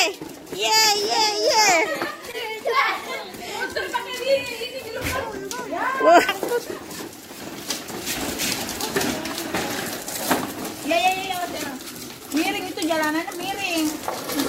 Yeay, yeay, yeay. Ya, ya, ya, ya miring itu jalanannya miring.